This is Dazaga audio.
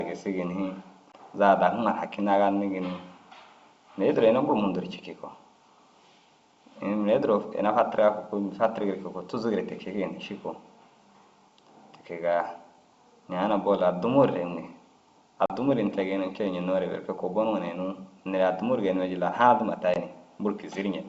fisigi ni zaga daguma ru haki niganigi ni. Mire u duro ini buru mundu cikii koo ini mire u duro ina fatiraa kôoli fatirigire kege koo tuzugire te kege ni ši koo. Te kegaa ñaana bol addimuu ru fiyiŋi. Addimuu ru ini tira geeniŋii ru kee ñennoore berke kubboniŋo na inuu teere addimuu ru geenime jillar hanadima tayi ni buru kizii ru